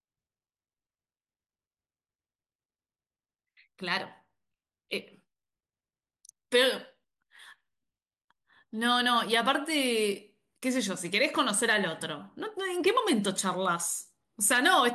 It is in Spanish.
Claro. Eh, pero, no, no, y aparte, qué sé yo, si querés conocer al otro, ¿no? no, ¿En qué momento charlas? O sea, no,